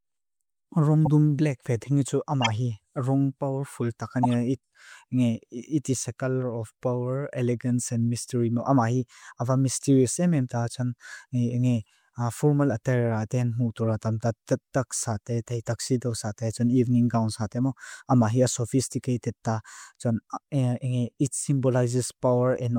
Rung dung lek vedhingu tsu amahi. Rung powerful takani. It is a color of power, elegance and mystery. Amahi. Ava mysterious emem ta. Formal attire raatein mutu raatam ta. Tatak saate, taitaksido saate, evening gown saate mo. Amahi. A sophisticated ta. It symbolizes power and